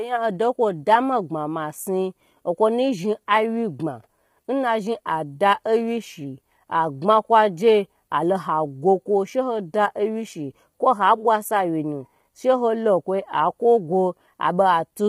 n kodama gbma masnu akonu zhni awyegbma n na zhni adaawye shi agbma kwaje halo hago kwo shi hoda awyeshi koi ha bo sawyenu she holokoi ako go habe hatu